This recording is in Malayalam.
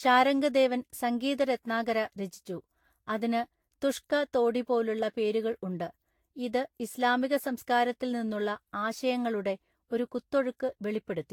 ശാരംഗദേവൻ സംഗീത രത്‌നാകര രചിച്ചു, അതിന് തുഷ്‌ക തോഡി പോലുള്ള പേരുകൾ ഉണ്ട്, ഇത് ഇസ്ലാമിക സംസ്കാരത്തിൽ നിന്നുള്ള ആശയങ്ങളുടെ ഒരു കുത്തൊഴുക്ക് വെളിപ്പെടുത്തി.